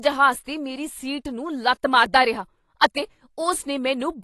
ਜਹਾਜ਼ 'ਤੇ ਮੇਰੀ ਸੀਟ ਨੂੰ ਲੱਤ ਮਾਰਦਾ ਰਿਹਾ ਅਤੇ ਉਸ ਨੇ ਮੈਨੂੰ